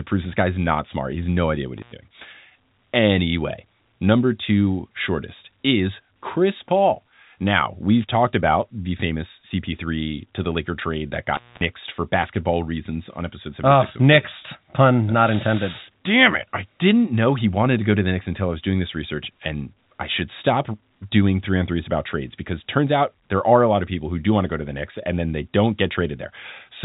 it proves this guy's not smart. He's no idea what doing. Anyway, number two shortest is Chris Paul. Now, we've talked about the famous CP3 to the Laker trade that got nixed for basketball reasons on episode 76. of nixed, pun not intended. Damn it. I didn't know he wanted to go to the Knicks until I was doing this research, and I should stop doing three on threes about trades because turns out there are a lot of people who do want to go to the Knicks and then they don't get traded there.